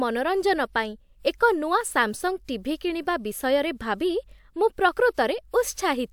ମନୋରଞ୍ଜନ ପାଇଁ ଏକ ନୂଆ ସାମ୍‌ସଙ୍ଗ୍ ଟିଭି କିଣିବା ବିଷୟରେ ଭାବି ମୁଁ ପ୍ରକୃତରେ ଉତ୍ସାହିତ।